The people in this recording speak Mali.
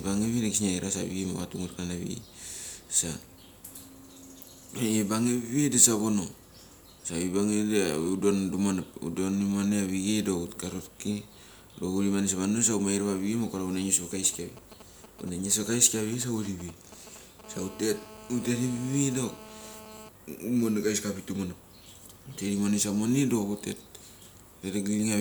sakipanivi kisnia ama iras abik ma nga tanget klan avichei. Pe kibangivit da savono, sa kibang ivi sa hudon tumonep hudontome da hutet karotki da hurimone sa mone sa humair avichei ma ngukuria hunangin savat ka heiski. Hunangim saka heiski avik sa hutet, hutet ivi dok humo naka heiska apik tumono. Hutet imone same dok hutet, hutet da glingini